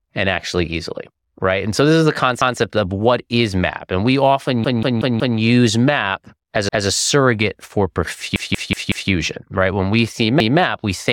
and actually easily, right? And so this is the concept of what is MAP. And we often use MAP as a surrogate for perfusion, right? When we see MAP, we think